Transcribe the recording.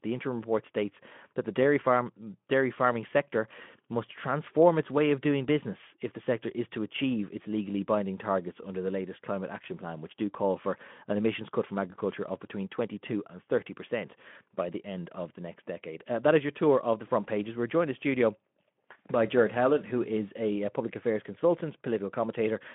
The interim report states that the dairy farm dairy farming sector must transform its way of doing business if the sector is to achieve its legally binding targets under the latest climate action plan, which do call for an emissions cut from agriculture of between 22 and 30 percent by the end of the next decade. Uh, that is your tour of the front pages. We're joined in studio by Gerard Howlin, who is a, a, public affairs consultant, political commentator,